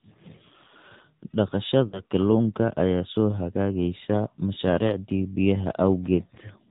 Dhaqashada kalluunka ayaa soo hagaagaysa mashaariicda biyaha awgeed.